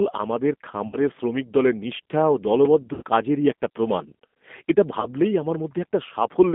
আমাদের খামারের শ্রমিক দলের নিষ্ঠা ও দলবদ্ধ কাজেরই একটা প্রমাণ। এটা ভাবলেই আমার মধ্যে একটা সাফল্যের